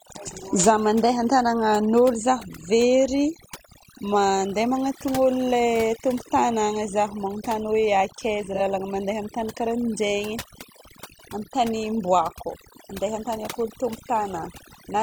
Zaho mandeha an-tanàgnan'olo zaho very. Mandeha magnantona olo le tompon-tanàgna zaho, magnontany hoe akeza lalagna mandeha amin'ny tany karahanjegny, amin'ny tany imboako. Dia agnontaniako olo tompon-tanàgna. Na